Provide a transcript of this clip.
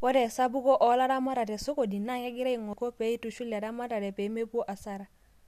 ore esapuko oo laramatak te sokoni naa kegira aing'oru eneiko pee eitushul eramare pee mepuo asara